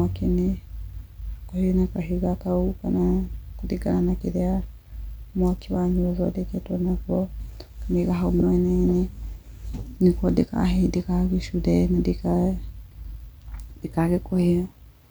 mwaki-inĩ hakuhe na kahiga kau kana kũringana na kĩrĩa mwaki wanyu ũthondeketwo nakĩo, ũkamĩiga hau mwenan-inĩ nĩguo ndĩgagĩcure na ndĩkaage kũhĩa